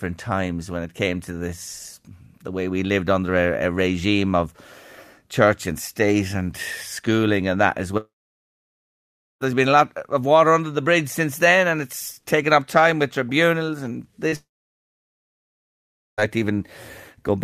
times when it came to this, the way we lived under a, a regime of church and state and schooling and that as There's been a lot of water under the bridge since then, and it's taken up time with tribunals and this like to even go